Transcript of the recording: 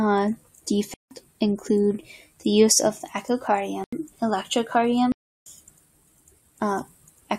uh, defect include the use of the echocardium, electrocardium, uh,